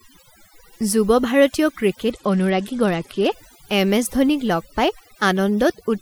যুৱ ভাৰতীয় ক্ৰিকেট অনুৰাগীগৰাকীয়ে এম.এছ. ধোনীক লগ পাই আনন্দত